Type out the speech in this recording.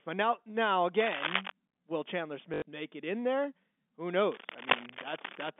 fun. Now now again, will Chandler Smith make it in there? Who knows? I mean, that's that's